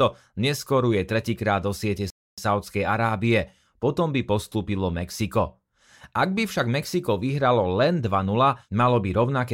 neskoruje tretíkrát do siete Saudskej Arábie. Potom by postúpilo Mexiko. Ak by však Mexiko vyhralo len 2-0, malo by rovnaké